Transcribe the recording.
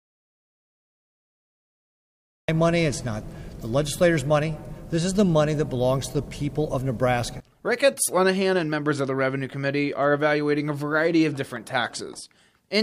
Nebraska. money. It's not the legislators' money. This is the money that belongs to the people of Nebraska. Ricketts, Linehan, and members of the Revenue Committee are evaluating a variety of different taxes